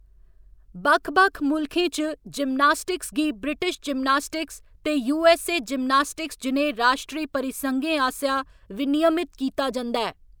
बक्ख बक्ख मुल्खें च, जिमनास्टिक्स गी ब्रिटिश जिमनास्टिक्स ते यूऐस्सए जिमनास्टिक्स जनेह् राश्ट्री परिसंघें आसेआ विनियमित कीता जंदा ऐ।